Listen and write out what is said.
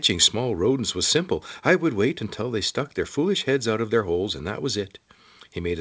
Catching small rodents was simple. I would wait until they stuck their foolish heads out of their holes, and that was it. He made a